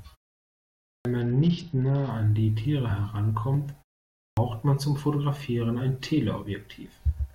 Weil man nicht nah an die Tiere herankommt, braucht man zum Fotografieren ein Teleobjektiv.